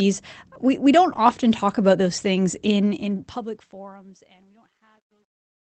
we, we don't often talk about those things in, in public forums and we don't have those sort of